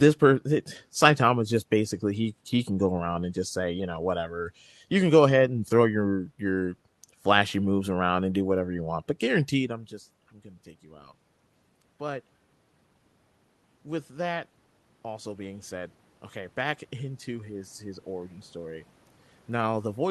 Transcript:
this per it, Saitama is just basically he he can go around and just say you know whatever you can go ahead and throw your your flashy moves around and do whatever you want, but guaranteed I'm just I'm gonna take you out. But with that also being said, okay, back into his his origin story. Now, the voice